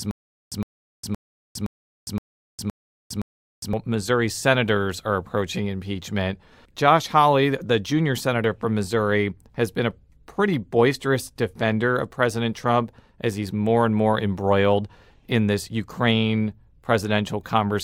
Missouri senators are approaching impeachment. Josh Hawley, the junior senator from Missouri, has been a pretty boisterous defender of President Trump as he's more and more embroiled in this Ukraine presidential